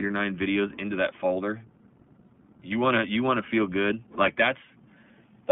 or nine videos into that folder, you wanna you wanna feel good. Like that's